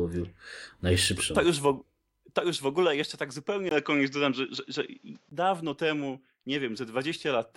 najszybszą. Tak już w, tak już w ogóle, jeszcze tak zupełnie na koniec dodam, że, że, że dawno temu, nie wiem, ze 20 lat